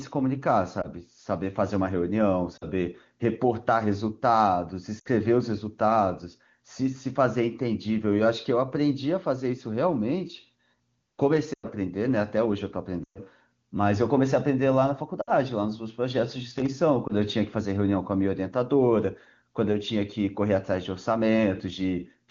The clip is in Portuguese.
se comunicar, sabe? Saber fazer uma reunião, saber reportar resultados, escrever os resultados, se, se fazer entendível. E eu acho que eu aprendi a fazer isso realmente comecei aprender, né? Até hoje eu estou aprendendo, mas eu comecei a aprender lá na faculdade, lá nos meus projetos de extensão, quando eu tinha que fazer reunião com a minha orientadora, quando eu tinha que correr atrás de orçamentos, de,